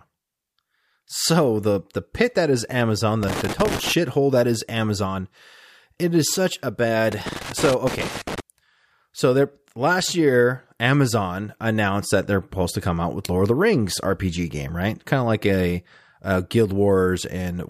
So the the pit that is Amazon, the, the total shithole that is Amazon, it is such a bad so okay. So last year Amazon announced that they're supposed to come out with Lord of the Rings RPG game, right? Kind of like a, a Guild Wars and